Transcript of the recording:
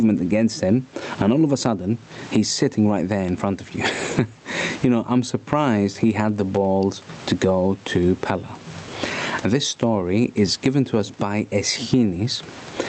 against him, and all of a sudden, he's sitting right there in front of you. you know, I'm surprised he had the balls to go to Pella. This story is given to us by Eschines,